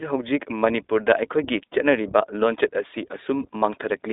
ꯍꯧꯖꯤꯛ ꯃꯅꯤꯄꯨꯔꯗ ꯑꯩꯈꯣꯏꯒꯤ ꯆꯠꯅꯔꯤꯕ ꯂꯣꯟꯆꯠ ꯑꯁꯤ ꯑꯁꯨꯝ ꯃꯥꯡꯊꯔꯛꯂꯤ꯫